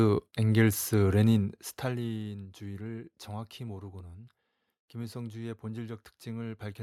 앵겔스, 레닌, 스탈린주의를 정확히 모르고는 김일성주의의 본질적 특징을 밝혀낼